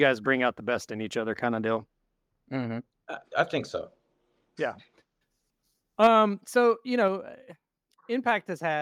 guys bring out the best in each other, kind of deal. Mm-hmm. I, I think so. Yeah. Um. So you know, Impact has had